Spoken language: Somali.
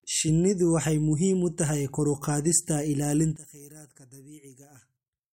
Shinnidu waxay muhiim u tahay kor u qaadista ilaalinta kheyraadka dabiiciga ah.